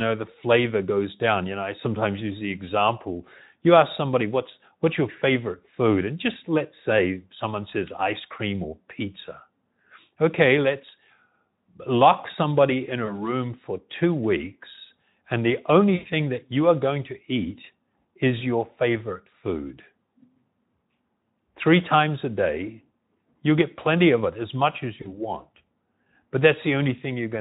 know the flavor goes down you know i sometimes use the example you ask somebody what's what's your favorite food and just let's say someone says ice cream or pizza okay let's lock somebody in a room for 2 weeks and the only thing that you are going to eat is your favorite food 3 times a day you get plenty of it as much as want but that's the only thing you're